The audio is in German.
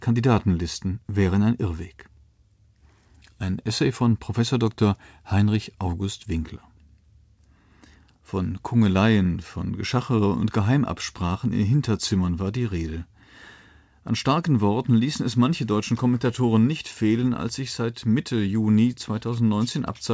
Kandidatenlisten wären ein Irrweg. Ein Essay von Prof. Dr. Heinrich August Winkler. Von Kungeleien, von Geschachere und Geheimabsprachen in Hinterzimmern war die Rede. An starken Worten ließen es manche deutschen Kommentatoren nicht fehlen, als sich seit Mitte Juni 2019